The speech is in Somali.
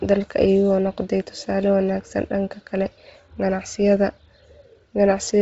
dalka iyagoo noqday tusaale wanaagsan dhanka kale ganacsiyada